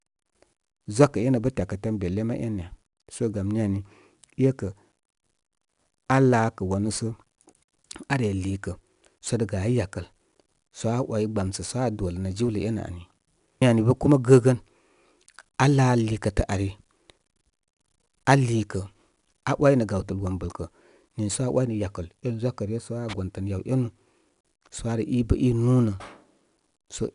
zwakə énə bə tyakə tyan bele ma én ya. So gam ni ani, ékə alaa kə wanu sə are liikə sə dá gavé yakəl aa way gbasə so aa dolənə jiwlə enə ani. Niŋni bə kum gəgən. Alaa liikə tə ari aa liikə aa ‘way gawtəl wombəl kə niisə aa waynə yakəl én zwakə ryə so aa gontənə yaw enu sə ibə inunə sə